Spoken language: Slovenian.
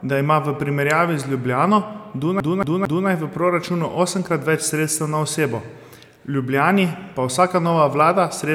da ima v primerjavi z Ljubljano Dunaj v proračunu osemkrat več sredstev na osebo, Ljubljani pa vsaka nova vlada sredstva